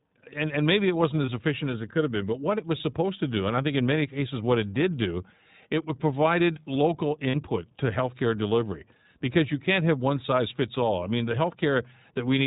And, and maybe it wasn't as efficient as it could have been, but what it was supposed to do, and I think in many cases what it did do, it provided local input to healthcare delivery because you can't have one size fits all. I mean, the healthcare that we need